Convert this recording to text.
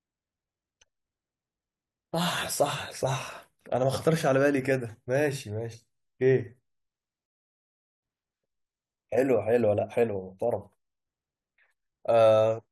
صح صح صح أنا ما خطرش على بالي كده ماشي ماشي ايه حلوة حلوة لا حلوة محترم آه